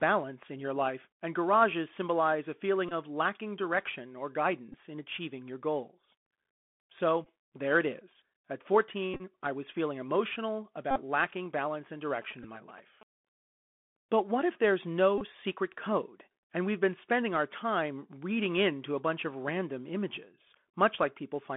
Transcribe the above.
balance in your life, and garages symbolize a feeling of lacking direction or guidance in achieving your goals. So, there it is. At 14, I was feeling emotional about lacking balance and direction in my life. But what if there's no secret code, and we've been spending our time reading into a bunch of random images, much like people find